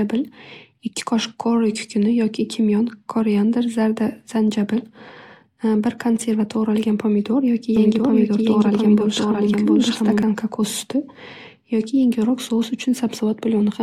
ikki qorish korro kunkuni yoki kimyon korriandr, zarda zanjabil, bir konserva to'gralgan pomidor, yoki yangi pomidor to'g'ralgan bo'lishi mumkin. Bir stakan kokos suti yoki yengilroq sous uchun sabzavot bulyoni